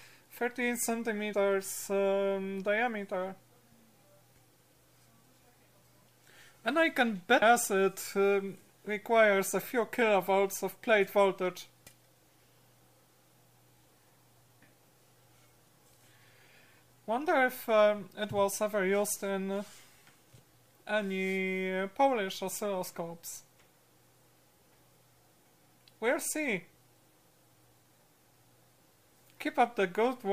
13 centimeters um, diameter. And I can bet ass it um, requires a few kilovolts of plate voltage. Wonder if um, it was ever used in uh, any uh, Polish oscilloscopes. We'll see. Keep up the good